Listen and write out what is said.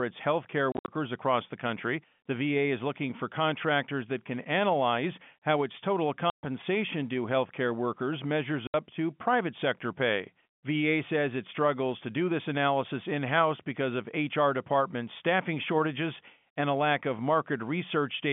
its healthcare workers across the country. The VA is looking for contractors that can analyze how its total compensation due healthcare workers measures up to private sector pay. VA says it struggles to do this analysis in house because of HR department staffing shortages and a lack of market research